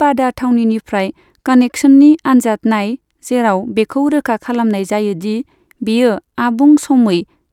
बादा थावनिनिफ्राय कनेक्शननि आनजाद नाय जेराव बेखौ रोखा खालामनाय जायोदि बेयो आबुं समयै